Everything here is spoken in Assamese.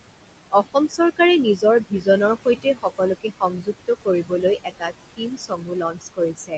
অসম চৰকাৰে নিজৰ ভিজনৰ সৈতে সকলোকে সংযুক্ত কৰিবলৈ এটা থীম ছঙো লঞ্চ কৰিছে।